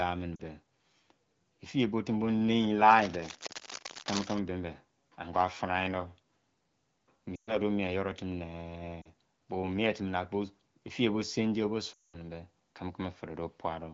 la mini be. Ifiyee bo timi bo nein la e be, kimi-kimi bemi be, ango a frain do. Bisi be mein yoro timi ne, wo mein timi ne, efiye bo sindiye bosou mini be, kimi-kimi firi duo pua do.